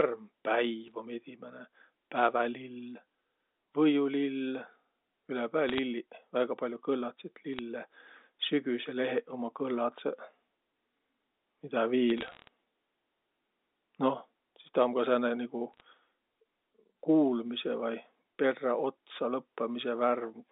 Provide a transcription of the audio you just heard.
värm: päiv um edimäne, päävälill, võiulill, ülepää lilliq, väega pall'o kõllatsit lille. Sügüseleheq ummaq kõlladsõq. Midä viil? Noh, sis tä um ka sääne nigu kuulmisõ vai perrä-, otsalõppõmisõ värm